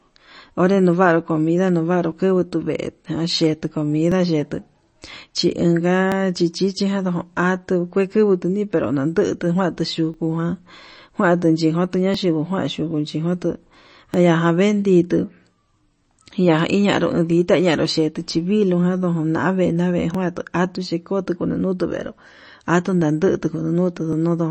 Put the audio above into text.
onré nuvanrú comida nuu vanrú ndutu veján xhetp'o, comida yetuu chinga chichija ndo atuu kueku tutuni pero ndanduu nduxhutu tu kuandu ján kuandu yenguo tuu nachivo njuan yuu unchi nguotu jenaján bendito iña iñanro dittaño che'e nduchi viluu jan nduña vee, navejuan atuu xhikotu nduñalu atuveru atuu nandu tunu nonduu nodo